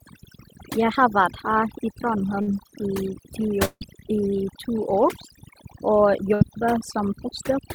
Jeg har vært her i Trondheim i tiå i to år, og jobber som postdoc